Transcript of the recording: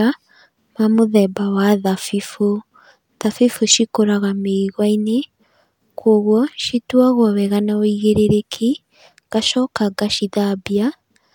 ma mũthemba wa thabibũ. Thabibũ cikũraga mĩigua-inĩ, kũoguo cituagwo wega na ũigĩrĩrĩki, ngacoka ngacithambia.